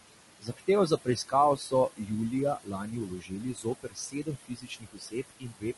Zahtevo za preiskavo so julija lani vložili zoper sedem fizičnih oseb in dve